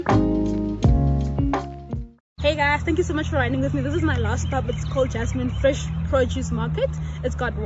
Hey guys, thank you so much for riding with me. This is my last stop. It's called Jasmine Fresh Produce Market. It's got